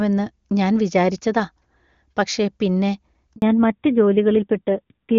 ഞാൻ വിചാരിച്ചതാ, പക്ഷേ പിന്നെ ഞാൻ മറ്റ് ജോലികളിൽപ്പെട്ടു